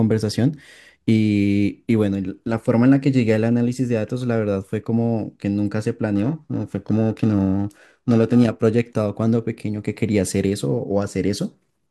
conversación y, y bueno, el- la forma en la que llegué al análisis de datos, la verdad, fue como que nunca se planeó, no fue como que no, no lo tenía proyectado cuando pequeño que quería hacer eso o hacer eso.